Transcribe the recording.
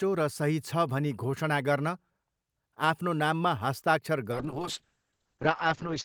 र सही छ भनी घोषणा गर्न आफ्नो नाममा हस्ताक्षर गर्नुहोस् र आफ्नो